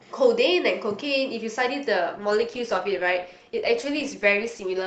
codeine and cocaine if you study the molecules of it right it actually is very similar